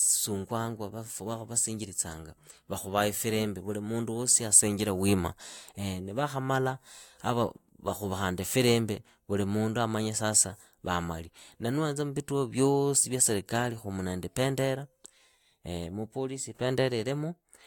nisungwanga vasinjiritsanga vakhuvaa ifilimbi vuli mundu wosi asinjire wima, ni vakhamala vakhuva khandi ifirimbi vuli mundu amanye sasa vamali. Na nuhenza mmbituo vyosi vya serekali khumu nende ipendera mupolisi ipendera ilimu,